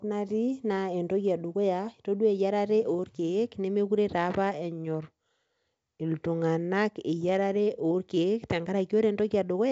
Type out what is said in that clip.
natii naa entoki edukuya itodua iyeirare olkeek nemekure taa opa enyor iltung'anak eyierare olkeek tengaraki ore eyierare olkeek ore entoki edukuya